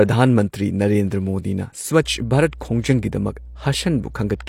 ꯄ꯭ꯔꯙꯥꯟ ꯃꯟꯇ꯭ꯔꯤ ꯅꯔꯦꯟꯗ꯭ꯔ ꯃꯣꯗꯤꯅ ꯁ꯭ꯋꯆ ꯚꯥꯔꯠ ꯈꯣꯡꯖꯪꯒꯤꯗꯃꯛ ꯍꯥꯁꯟꯕꯨ ꯈꯟꯒꯠꯈꯤ꯫